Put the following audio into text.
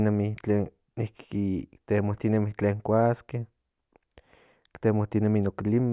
niki temotinemi tlen cuasque temotinemi in ocuilime